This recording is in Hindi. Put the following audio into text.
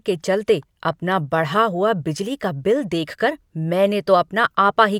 के चलते अपना बढ़ा हुआ बिजली का बिल देखकर मैंने तो अपना आपा ही